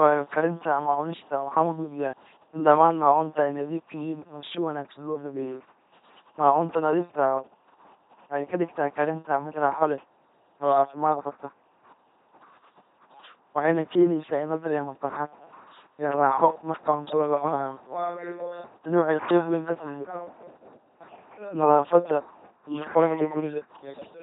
karinta ama cunista, waxaan hubiyaa in dhammaan macunta ay nadiif yihiin oo si wanaagsan loo habeeyey. Macunta nadiifta ah waxay ka dhigtaa karinta mid raaxo leh oo caafimaad qabta, waxayna keenaysaa in la dareemo farxad iyo raaxo marka cuntada la cunayo. Tani waxay qeyb weyn ka tahay nadaafadda iyo quruxda guriga.